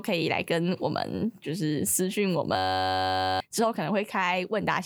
可以来跟我们，就是私信我们，之后可能会开问答